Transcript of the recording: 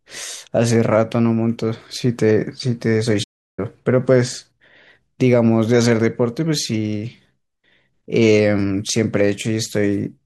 Hace rato no monto, si te, si te soy sincero. Pero pues, digamos, de hacer deporte, pues sí, em, siempre he hecho y estoy